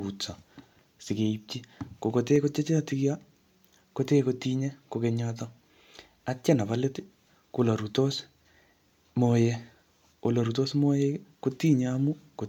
sikoutso, sikeipchi. Ko kotee kotyeje yotokyo, kotee kotinye kokeny yotok. Atya nebo let, ko ole ruitos moek. Ole ruitos moek, kotinye amuu